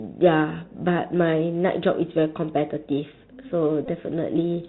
ya but my night job is very competitive so definitely